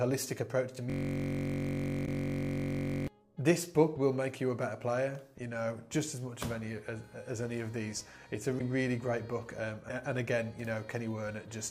holistic approach to this book will make you a better player, you know, just as much of any as, as any of these. It's a really great book, um, and again, you know, Kenny Werner just